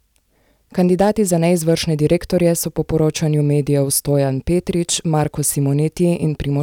Kandidati za neizvršne direktorje so po poročanju medijev Stojan Petrič, Marko Simoneti in Primož